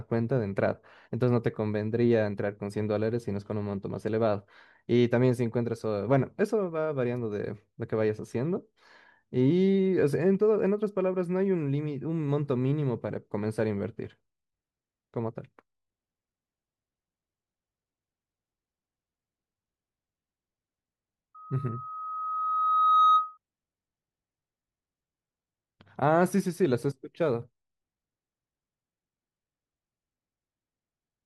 cuenta de entrada. Entonces, no te convendría entrar con 100 dólares, sino es con un monto más elevado. Y también si encuentras, o- bueno, eso va variando de lo que vayas haciendo. Y o sea, en todo, en otras palabras, no hay un límite, un monto mínimo para comenzar a invertir como tal. Ujú. Ah, sí, sí, sí, las he escuchado.